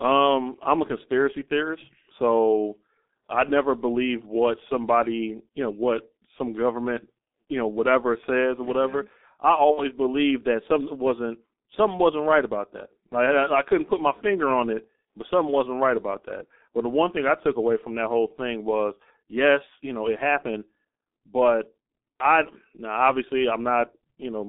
Um, I'm a conspiracy theorist, so I never believe what somebody, you know, what some government, you know, whatever says or whatever. Mm-hmm. I always believe that something wasn't something wasn't right about that. Like mm-hmm. I, I, couldn't put my finger on it, but something wasn't right about that. But the one thing I took away from that whole thing was, yes, you know, it happened, but I now obviously I'm not, you know,